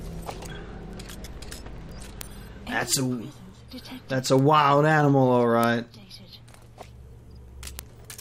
That's a... That's a wild animal, alright.